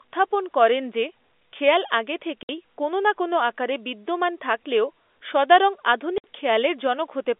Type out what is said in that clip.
উত্থাপন করেন যে খেয়াল আগে থেকেই কোনো না কোনো আকারে বিদ্যমান থাকলেও সদারং আধুনিক খেয়ালের জনক হতে